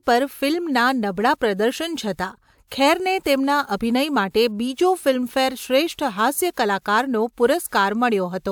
પર ફિલ્મના નબળા પ્રદર્શન છતાં, ખેરને તેમના અભિનય માટે બીજો ફિલ્મફેર શ્રેષ્ઠ હાસ્ય કલાકારનો પુરસ્કાર મળ્યો હતો.